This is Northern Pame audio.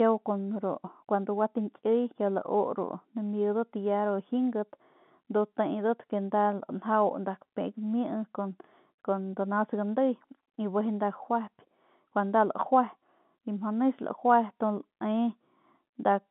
kun ru kuandu kiau gua tañkiy lau ya namidat ya ru jingat ndu teedat ke nda langau nda kaoiey gami kun danas gandiy y bijiy nda gajuayp kuandu nda lajue y mjau nis nda lajue nda